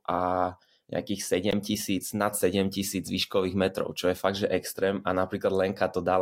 a nejakých 7 tisíc, nad 7 tisíc výškových metrov, čo je fakt, že extrém a napríklad Lenka to dala